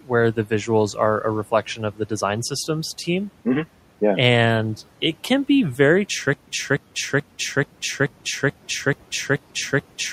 where the visuals are a reflection of the design systems team mm-hmm. Yeah. And it can be very tricky